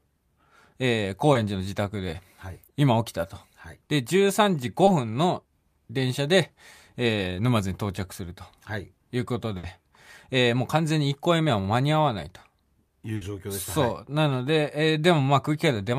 えー、高円寺の自宅で、はい、今起きたと、はい、で13時5分の電車で、えー、沼津に到着すると、い、うことで、えー、もう完全に1公演目は間に合わないと。いう状況でした。そう。なので、えー、でもまあ空気階段出